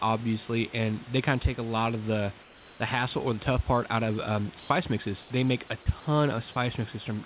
obviously, and they kind of take a lot of the, the hassle or the tough part out of um, spice mixes. They make a ton of spice mixes from